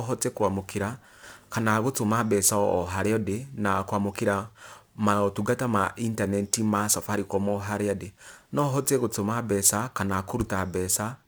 hote kwamũkĩra kana gũtũma mbeca o harĩa ndĩ na kwamũkĩra motungata ma intaneti ma Safaricom o harĩa ndĩ. No hote gũtũma mbeca kana kũrũta mbeca